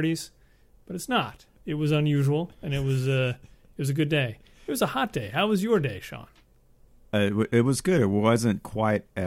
parties. But it's not. It was unusual, and it was a it was a good day. It was a hot day. How was your day, Sean? Uh, it, it was good. It wasn't quite